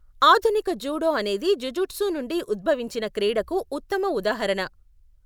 ఆధునిక జూడో అనేది జుజుట్సు నుండి ఉద్భవించిన క్రీడకు ఉత్తమ ఉదాహరణ.